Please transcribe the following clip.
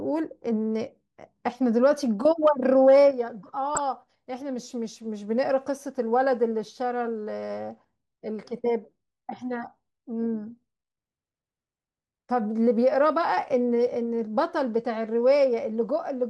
بتقول ان احنا دلوقتي جوه الرواية اه احنا مش مش مش بنقرا قصة الولد اللي اشترى ال- الكتاب احنا مم. طب اللي بيقراه بقى ان ان البطل بتاع الرواية اللي جوه اللي